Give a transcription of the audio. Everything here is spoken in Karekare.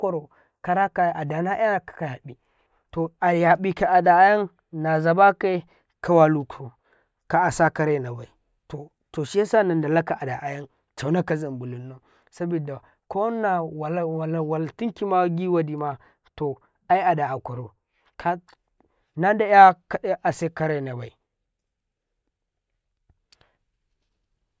ƙwarau karakaye ada na etika kayaƃi to ayaƃi ada ayan naza ba kaye walukau ka'asa karai nabai to shiyasa nan dala ka ada ayan cauna kazim bulunnau sabida ko nana walwal tinki giwa dimato ai ada aƙwa rau nadaya aseka rai nabai.